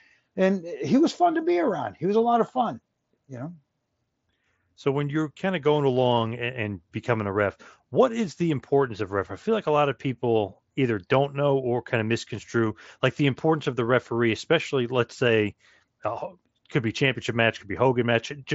and he was fun to be around. He was a lot of fun, you know. So when you're kind of going along and, and becoming a ref, what is the importance of ref? I feel like a lot of people either don't know or kind of misconstrue like the importance of the referee, especially let's say uh, could be championship match, could be Hogan match,